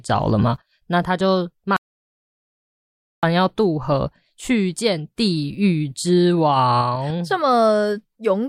着了嘛，那他就马船要渡河去见地狱之王，这么。勇